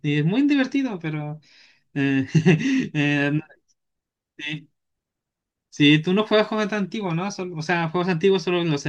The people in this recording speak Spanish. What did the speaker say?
y es muy divertido, pero eh, eh, no- sí. Sí, tú no juegas juegos tan antiguos, ¿no? Solo- o sea, juegos antiguos solo los